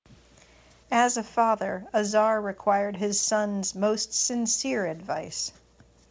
As a father, Azar required his son's most sincere advice.